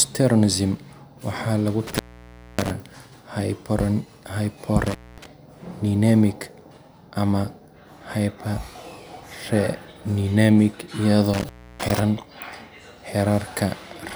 waxaa lagu karaa hyporeninemic ama hyperreninemic iyadoo xiran heerarka